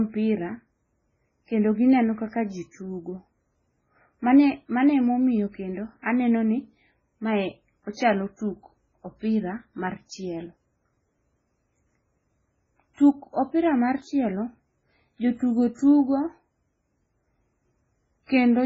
mpira kendo gineno kaka ji tugo. Mano emomiyo kendo aneno ni mae ochalo tuk opira mar tielo. Tuk opira mar tielo, joyugo tugo, kendo